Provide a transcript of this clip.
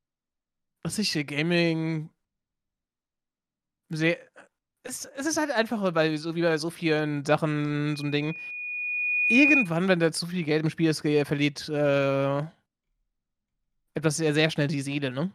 was ich hier Gaming sehr. Äh, es, es ist halt einfacher, weil so wie bei so vielen Sachen so ein Ding. Irgendwann, wenn da zu viel Geld im Spiel ist, verliert äh, etwas sehr, sehr schnell die Seele, ne?